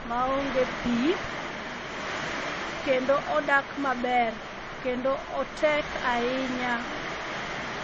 maonge pii kendo odak maber kendo otek ahinya.